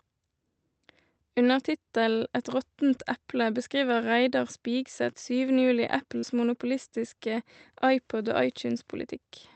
Under tittelen "Et råttent eple" beskriver Reidar Spigseth 7. juli Apples monopolistiske iPod- og iTunes-politikk.